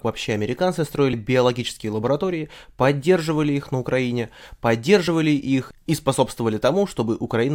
вообще американцы строили биологические лаборатории, поддерживали их на Украине, поддерживали их и способствовали тому, чтобы Украина